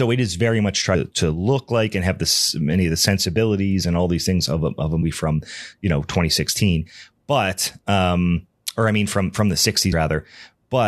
so it is very much try to to look like and have this many of the sensibilities and all these things of a, of a movie from you know 2016, but um, or I mean from from the 60s rather,